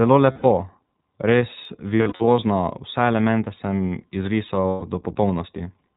Zelo lepo, res virtuozno, vse elemente sem izrisal do popolnosti.